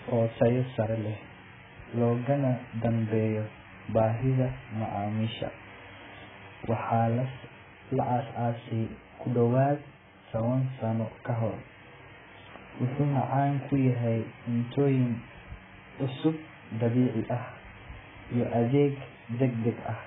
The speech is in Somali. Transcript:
oo tayo sare leh, loogana danbeeyo baahida macaamiisha. Waxaa la aasaasay ku dhowaad ten sano ka hor, wuxuuna caan ku yahay cuntooyin cusub, dabiici ah iyo adeeg degdeg ah.